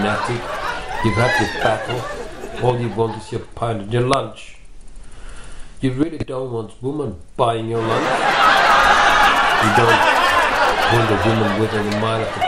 at it, you've had your battle all you want is your pint and your lunch. You really don't want woman buying your lunch. You don't want a woman within a mile of the